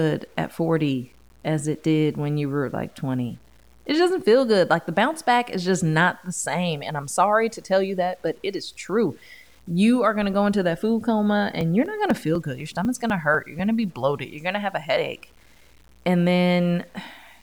good at 40 as it did when you were like 20. It doesn't feel good. Like the bounce back is just not the same. And I'm sorry to tell you that, but it is true. You are going to go into that food coma and you're not going to feel good. Your stomach's going to hurt. You're going to be bloated. You're going to have a headache. And then